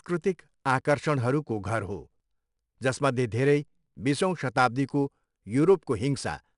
सांस्कृतिक आकर्षणहरूको घर हो, जसमध्ये धेरै बिसौँ शताब्दीको युरोपको हिंसा